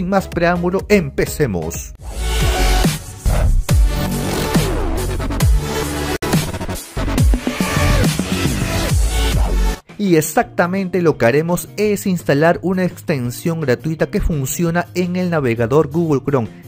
más preámbulo, empecemos. y exactamente lo que haremos es instalar una extensión gratuita que funciona en el navegador Google Chrome